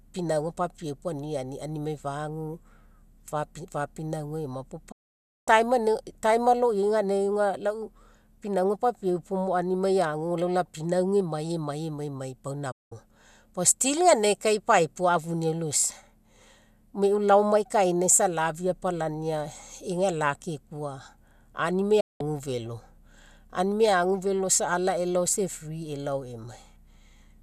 pinauga papieu puo aunimai fagu fapinauga eoma puo, time aloiai ganinagai auga, lau pinauga papieu puo aunimai agu la pinauga emai emai namo pau namo. Pau still ganinagai kai aepuafunia loisa, gome e'u laomai kainai isa lafiapalania egai alakekua aunimai agu felo. Aunimai agu felo isa ala elao isa free elao emai.